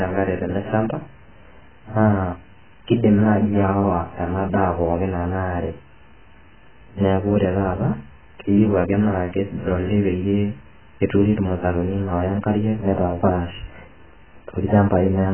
enkare teleshamba na kidim nai ayawa enadaa pooki enaarebneakubore taata keyieu ake na kedoli neturi irmutaroni oya nkariak nitapaash lchambai